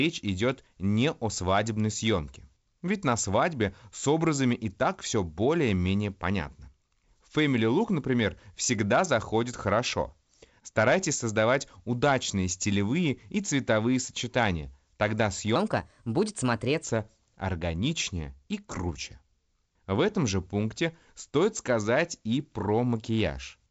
речь идет не о свадебной съемке. Ведь на свадьбе с образами и так все более-менее понятно. Family Look, например, всегда заходит хорошо. Старайтесь создавать удачные стилевые и цветовые сочетания. Тогда съемка будет смотреться органичнее и круче. В этом же пункте стоит сказать и про макияж.